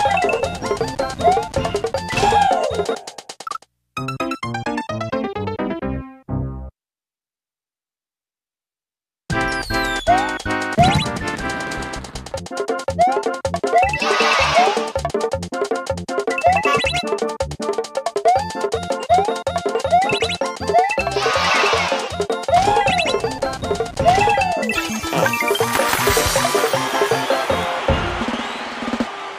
요 아,